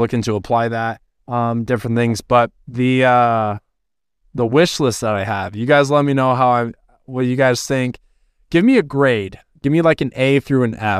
looking to apply that, um, different things. But the, uh, the wish list that I have. You guys let me know how I what you guys think. Give me a grade. Give me like an A through an F